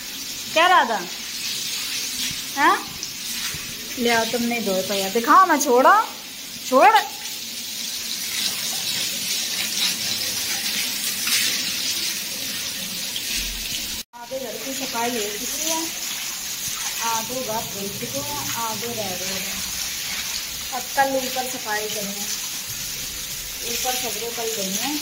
क्या राधा है ले आओ तुम नहीं धोए पाया दिखाओ मैं छोड़ो छोड़ आधे लड़की सफाई हो चुकी है आधे घर धो चुके हैं आधे रह रहे हैं अब कल ऊपर सफाई करेंगे ऊपर सगरे कल धोएंगे